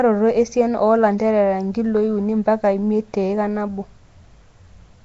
esiana oo lanterera nkiloi uni mpaka miet teika nabo.